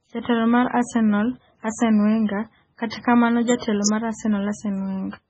Jatelo mar Arsenal Arsene Wenger. kata kamano jatelo mar Arsenal Arsene Wenger